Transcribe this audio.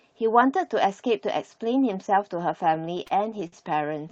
he wanted to escape to explain himself to her family and his parents